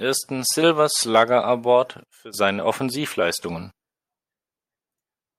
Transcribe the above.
ersten Silver Slugger Award für seine Offensivleistungen.